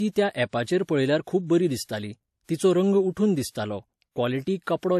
त्या ऍपाचेर पळयल्यार खूब बरी दिसताली, तिचो रंग उठून दिसतालो, क्वॉलिटी कपडोलेगीत